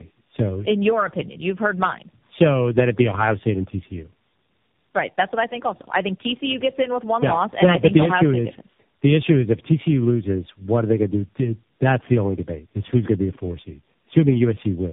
So in your opinion, you've heard mine. So that it'd be Ohio State and TCU. Right. That's what I think. Also, I think TCU gets in with one yeah. loss, and no, I think Ohio State is, gets in. The issue is if TCU loses, what are they going to do? That's the only debate is who's going to be the four seed, assuming USC